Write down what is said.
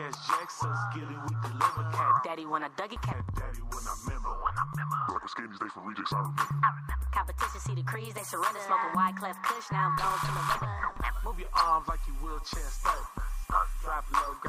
Yes, Jack Gilly with the liver cat. Daddy when I dug it, cat remember. Like the skinnies, they from rejects, I remember. I remember. Competition, see the crease, they surrender. Smoking wide cleft kush, now I'm gone to November. Move your arms like you will chest out. Drop low,